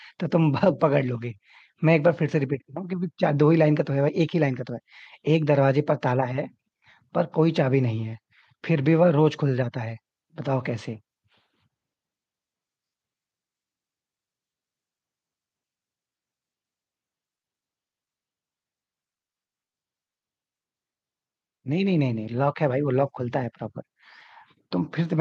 तो तुम भाग पकड़ लोगे मैं एक बार फिर से रिपीट कर रहा हूँ क्योंकि चार दो ही लाइन का तो है भाई एक ही लाइन का तो है एक दरवाजे पर ताला है पर कोई चाबी नहीं है फिर भी वह रोज खुल जाता है बताओ कैसे नहीं नहीं नहीं नहीं लॉक है भाई वो लॉक खुलता है प्रॉपर तुम फिर से मैं